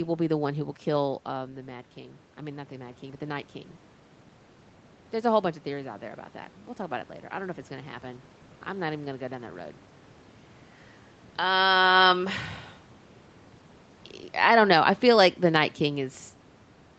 will be the one who will kill um, the Mad King. I mean, not the Mad King, but the Night King. There's a whole bunch of theories out there about that. We'll talk about it later. I don't know if it's going to happen. I'm not even going to go down that road. Um, I don't know. I feel like the Night King is.